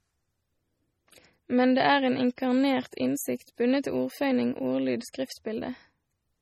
Men det er en inkarnert innsikt, bundet til ordføyning, ordlyd, skriftbilde.